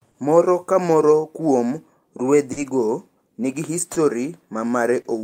Moro kamoro kuom ruedhigo nigi histori ma mare